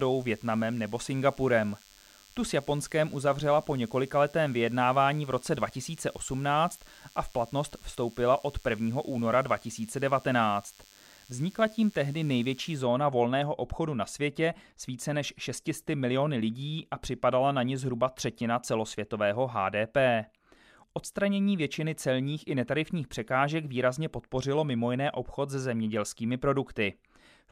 Větnamem nebo Singapurem. Tu s Japonskem uzavřela po několikaletém vyjednávání v roce 2018 a v platnost vstoupila od 1. února 2019. Vznikla tím tehdy největší zóna volného obchodu na světě s více než 600 miliony lidí a připadala na ní zhruba třetina celosvětového HDP. Odstranění většiny celních i netarifních překážek výrazně podpořilo mimo jiné obchod se zemědělskými produkty. V